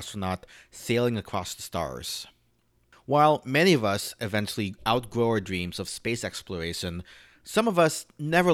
astronaut sailing across the stars. While many of us eventually outgrow our dreams of space exploration, some of us never